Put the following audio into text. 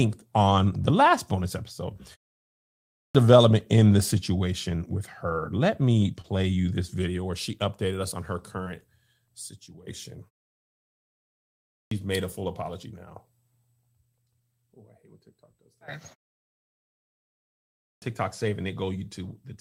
on the last bonus episode. development in the situation with her. Let me play you this video where she updated us on her current situation. she's made a full apology now. Oh, I hate when TikTok does that. TikTok save and they go you to the